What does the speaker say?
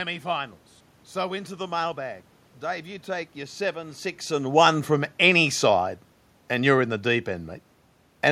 semi finals. So into the mailbag. Dave, you take your seven, six, and one from any side, and you're in the deep end, mate. And